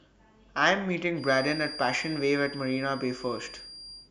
I Am meeting Braden At Passion Wave At Marina Bay First